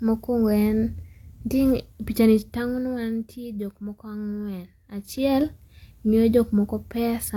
,mokuogo en, nitie, picha ni tang'onwa nitie jok moko ang'wen, achiel miyo jok moko pesa